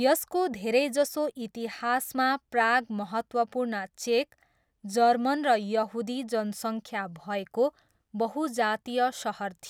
यसको धेरैजसो इतिहासमा, प्राग महत्त्वपूर्ण चेक, जर्मन र यहुदी जनसङ्ख्या भएको बहु जातीय सहर